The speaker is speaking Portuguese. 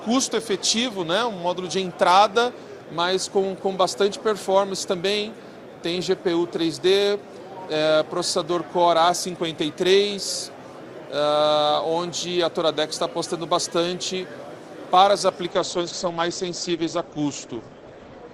custo efetivo, né? um módulo de entrada, mas com, com bastante performance também. Tem GPU 3D, é, processador Core A53, é, onde a Toradex está apostando bastante para as aplicações que são mais sensíveis a custo.